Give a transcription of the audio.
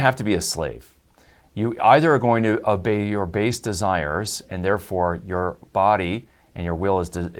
have to be a slave. You either are going to obey your base desires, and therefore your body and your will is,